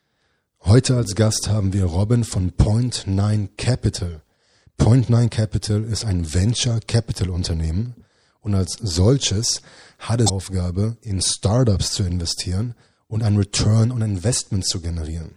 Heute als Gast haben wir Robin von Point9 Capital. Point9 Capital ist ein Venture Capital Unternehmen und als solches hat es Aufgabe, in Startups zu investieren und ein Return on Investment zu generieren.